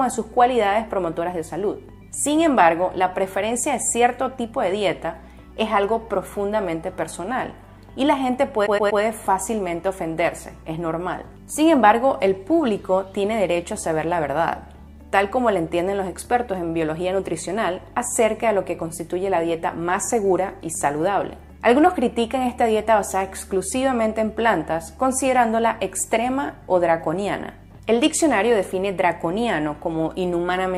de sus cualidades promotoras de salud. Sin embargo, la preferencia de cierto tipo de dieta es algo profundamente personal y la gente puede fácilmente ofenderse, es normal. Sin embargo, el público tiene derecho a saber la verdad, tal como lo entienden los expertos en biología nutricional acerca de lo que constituye la dieta más segura y saludable. Algunos critican esta dieta basada exclusivamente en plantas, considerándola extrema o draconiana. El diccionario define draconiano como inhumanamente